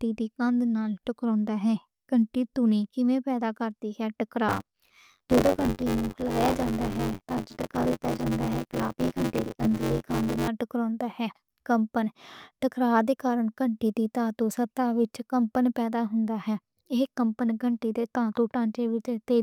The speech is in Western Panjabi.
دی کانڈ دے نال ٹکراوندا ہے۔ گھنٹی دھونی کیمیں پیدا کردی ہے۔ ٹکراوے جدوں گھنٹی نوں ہلایا جاندا ہے یا ٹھُکا دِتا جاندا ہے۔ کلاپر گھنٹی دی اندرلی کانڈ دے نال ٹکراوندا ہے۔ کمپن ٹکڑے دے کارن گھنٹی دی تانتو سطح وچ کمپن پیدا ہوندا ہے۔ ایہ کمپن گھنٹی دے تانتو ڈھانچے وچ